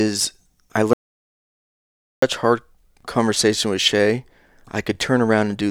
is I such hard conversation with Shay, I could turn around and do